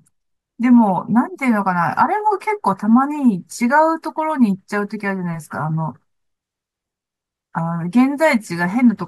でも、なんていうのかな。あれも結構たまに違うところに行っちゃうときあるじゃないですか。あの、あの現在地が変なと